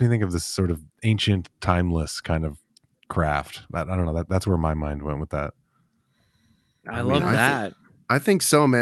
me think of this sort of ancient, timeless kind of craft. That I don't know. That that's where my mind went with that. I, I mean, love that. I think so, man.